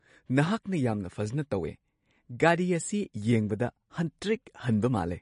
ꯅꯍꯥꯛꯅ ꯌꯥꯝꯅ ꯐꯖꯅ ꯇꯧꯋꯦ꯫ ꯒꯥꯔꯤ ꯑꯁꯤ ꯌꯦꯡꯕꯗ ꯍꯟꯇ꯭ꯔꯤꯛ-ꯍꯟꯕ ꯃꯥꯜꯂꯦ!